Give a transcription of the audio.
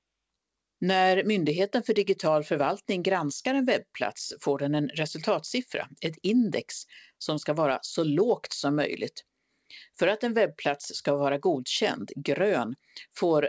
När Myndigheten för digital förvaltning granskar en webbplats får den en resultatsiffra, ett index, som ska vara så lågt som möjligt. För att en webbplats ska vara godkänd, grön, får